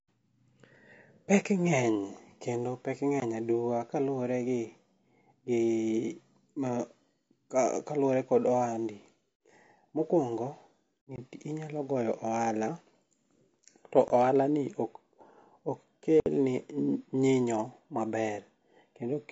Pek ng'eny kendo pek ng'eny aduwa kaluwore gi kod ohandi. Mokwongo, inyalo goyo ohala to ohala ni ok kel ni nyinyo maber. Kendo ok